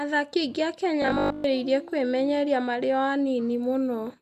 Athaki aingĩ a Kenya mambĩrĩria kwĩmenyeria marĩ o anini mũno.